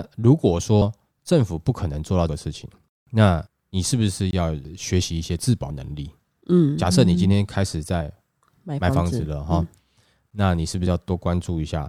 如果说政府不可能做到个事情，那你是不是要学习一些自保能力？嗯，假设你今天开始在买房子了哈，那你是不要多关注一下